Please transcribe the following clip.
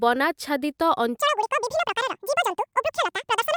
ବନାଚ୍ଛାଦିତ ଅଞ୍ଚଳଗୁଡ଼ିକ ବିଭିନ୍ନ ପ୍ରକାରର ଜୀବଜନ୍ତୁ ଓ ବୃକ୍ଷଲତା ପ୍ରଦର୍ଶନ